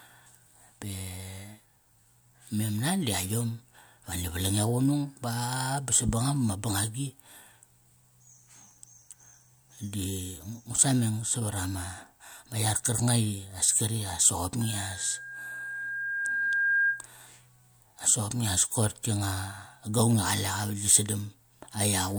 Pe mem nan di aiyom, va ani valang e qunung, ba sabangang bama bangagi. Di ngu sameng savara ma, ma yar karkanga i as kari as soqop nge, as soqop nge as koir tki nga gaung i qalaqa va gi sadam. Ai aqutk